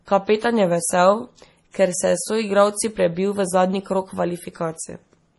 Kapetan je vesel, ker se je s soigralci prebil v zadnji krog kvalifikacij.